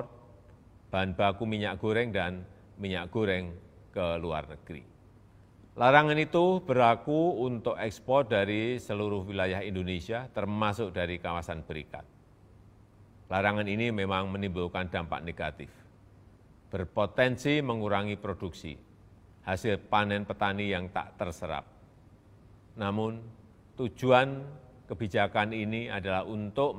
bahan baku minyak goreng dan minyak goreng ke luar negeri. Larangan itu berlaku untuk ekspor dari seluruh wilayah Indonesia, termasuk dari kawasan berikat. Larangan ini memang menimbulkan dampak negatif, berpotensi mengurangi produksi, hasil panen petani yang tak terserap. Namun, tujuan kebijakan ini adalah untuk